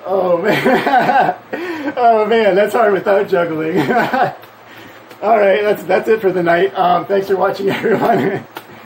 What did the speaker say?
Oh man. oh man, that's hard without juggling. All right, that's that's it for the night. Um, thanks for watching, everyone.